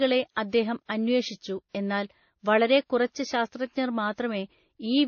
അദ്ദേഹം അന്വേഷിച്ചു എന്നാൽ വളരെ കുറച്ച് ശാസ്ത്രജ്ഞർ മാത്രമേ ഈ